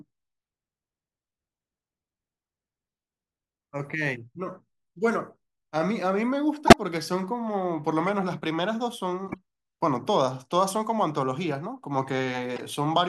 Ok, no. Bueno, a mí, a mí me gusta porque son como, por lo menos las primeras dos son, bueno, todas, todas son como antologías, ¿no? Como que son varios